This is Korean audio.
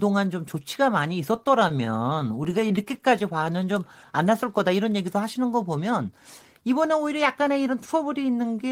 그동안 좀 조치가 많이 있었더라면 우리가 이렇게까지 화는 좀 안 났을 거다 이런 얘기도 하시는 거 보면 이번에 오히려 약간의 이런 트러블이 있는